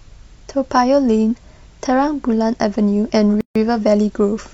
Toa Payoh Lane Terang Bulan Avenue and River Valley Grove